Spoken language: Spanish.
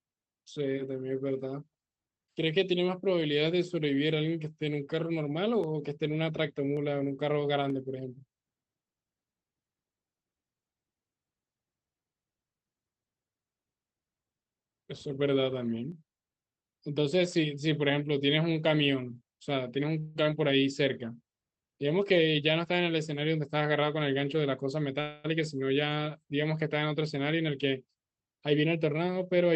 Sí, también es verdad. ¿Crees que tiene más probabilidades de sobrevivir alguien que esté en un carro normal o que esté en una tractomula o en un carro grande, por ejemplo? Eso es verdad también. Entonces, si, si por ejemplo tienes un camión, o sea, tienes un camión por ahí cerca, digamos que ya no estás en el escenario donde estás agarrado con el gancho de la cosa metálica, sino ya, digamos que estás en otro escenario en el que ahí viene el tornado, pero hay